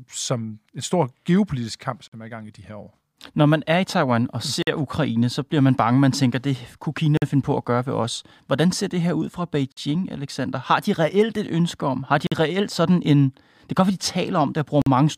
som en stor geopolitisk kamp, som er i gang i de her år. Når man er i Taiwan og mm. ser Ukraine, så bliver man bange. Man tænker, det kunne Kina finde på at gøre ved os. Hvordan ser det her ud fra Beijing, Alexander? Har de reelt et ønske om? Har de reelt sådan en... Det kan godt være, de taler om det og bruger mange